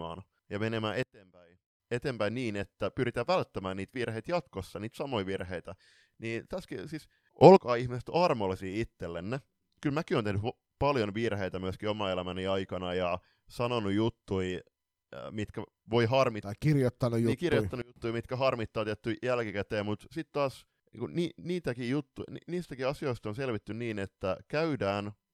ja menemään eteenpäin, eteenpäin niin, että pyritään välttämään niitä virheitä jatkossa, niitä samoja virheitä. Niin tässäkin siis olkaa ihmiset armollisia itsellenne. Kyllä mäkin olen tehnyt paljon virheitä myöskin oma elämäni aikana ja sanonut juttui mitkä voi harmittaa. Tai kirjoittanut niin, juttuja. Niin kirjoittanut juttuja, mitkä harmittaa tietty jälkikäteen, mutta sitten taas niin ni, niitäkin juttu, ni, niistäkin asioista on selvitty niin, että käydään